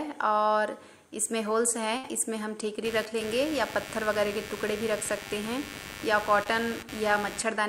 और इसमें होल्स हैं इसमें हम ठीकरी रख लेंगे या पत्थर वगैरह के टुकड़े भी रख सकते हैं या कॉटन या मच्छरदानी के